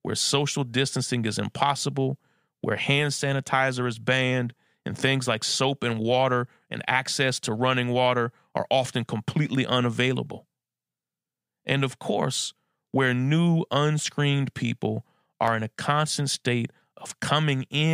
where social distancing is impossible, where hand sanitizer is banned, and things like soap and water and access to running water are often completely unavailable. And of course, where new unscreened people are in a constant state of coming in